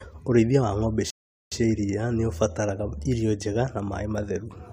ũrĩithia wa ng'ombe cia iria nĩũbataraga irio njega na maĩ matheru